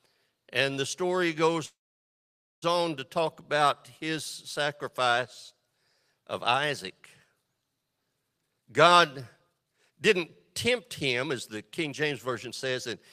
And the story goes on to talk about his sacrifice of Isaac. God didn't tempt him, as the King James Version says, in,